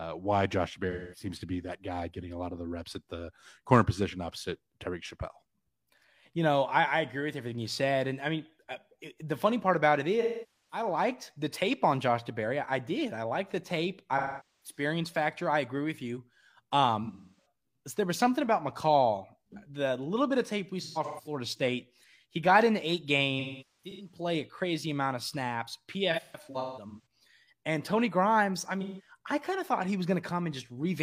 why Josh Berry seems to be that guy getting a lot of the reps at the corner position opposite Tyreek Chappell. You know, I, I agree with everything you said, and I mean, uh, the funny part about it is liked the tape on Josh DeBerry. I did. I liked the tape. I experience factor. I agree with you. Um, but there was something about McCall the little bit of tape we saw from Florida State, he got into eight games, didn't play a crazy amount of snaps. PFF loved him. And Tony Grimes, I mean, I kind of thought he was going to come and just revamp